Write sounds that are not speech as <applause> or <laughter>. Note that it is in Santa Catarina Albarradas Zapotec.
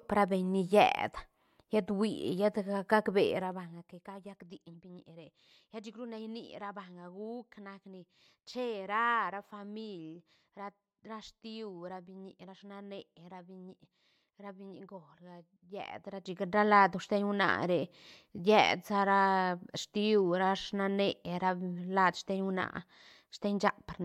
ra beñ ni lliet llet hui llet gacbë ra banga que cayac diiñ biñi re lla chic rune llni ra banga guuc nac ni chë ra ra famiil ra- ra stiú ra biñi ra snané ra biñi ra biñi göl ga llet ra chic ra laado steiñ huana re llet sa ra stiú ra snané ra <unintelligible> laad steñ huana steñ shaap